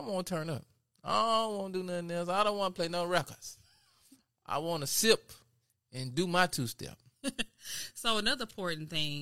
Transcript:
I'm gonna turn up. I don't want to do nothing else. I don't want to play no records. I want to sip and do my two step. so another important thing